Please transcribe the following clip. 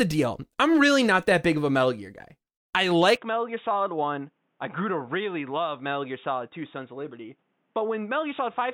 the deal: I'm really not that big of a Metal Gear guy. I like Metal Gear Solid One. I grew to really love Metal Gear Solid 2 Sons of Liberty. But when Metal Gear Solid 5